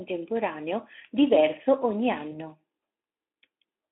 contemporaneo diverso ogni anno.